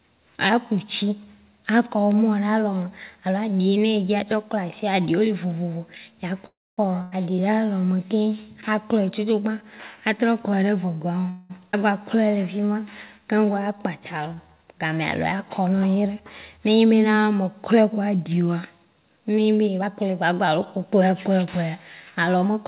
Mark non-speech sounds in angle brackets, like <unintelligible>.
a ku tsi, a kɔ omo ɖe alɔ me alo ne aɖi edza tsɔ klɔ ashia aɖi wo le vovovo ya kɔ aɖi ɖe alɔ m keŋ a kpɔ tsutsu gbã, a trɔ kɔ ɖe vegɔa me gba klɔɛ le fima, keŋgbɔ a kpatsa lo. Gamea ela kɔ nao nyuiɖe. Ne enyi be na me klɔɛ ku aɖioa, n enyi be eva klɔɛ ku <unintelligible> alɔ me